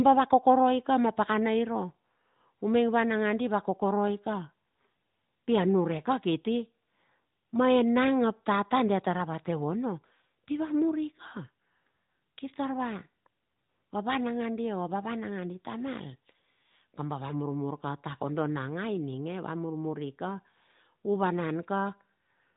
Kamba va kokoroi ka ma pakana iro. umaing van nagandi, va kokoroi ka. Pi a niurek ka kiti, ma enang mep tata dia tar ravate u ono, pi va mur ka, kir tar va van nagandi o va van nagandi tamal. Kamba va murmur ka takondo na nga ininge va murmur ika, uvanan ka.